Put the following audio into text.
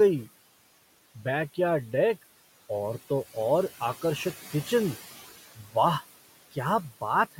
गई। Backyard deck और तो और आकर्षक किचन, वाह! क्या बात